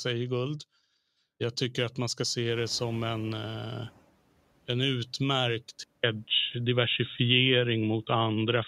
säger guld. Jag tycker att man ska se det som en, eh, en utmärkt hedge, diversifiering mot andra